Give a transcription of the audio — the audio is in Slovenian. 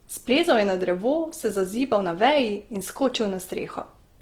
Splezal je na drevo, se zazibal na veji in skočil na streho.